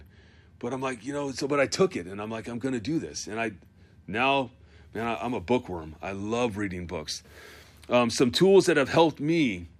But I'm like, you know, so but I took it and I'm like, I'm gonna do this. And I now, man, I, am a bookworm. I love reading books. Um, some tools that have helped me